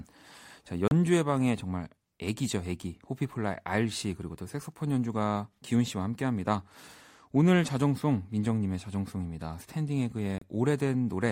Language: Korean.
자, 연주의 방에 정말 애기죠, 애기. 호피폴라의 RC 그리고 또 색소폰 연주가 기훈 씨와 함께 합니다. 오늘 자정송 민정님의 자정송입니다. 스탠딩 에그의 오래된 노래